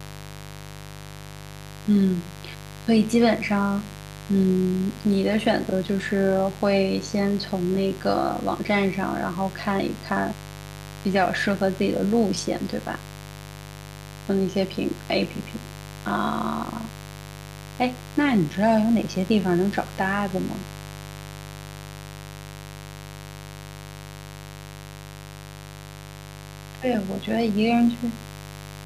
嗯，所以基本上，嗯，你的选择就是会先从那个网站上，然后看一看比较适合自己的路线，对吧？用那些平 APP 啊，哎，那你知道有哪些地方能找搭子吗？对，我觉得一个人去，